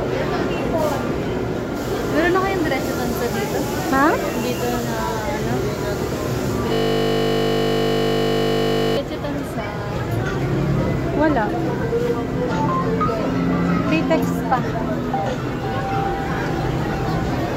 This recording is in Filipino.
Meron na kayong residence sa dito? Ha? Dito na ano? Residence sa... Wala. Free text pa.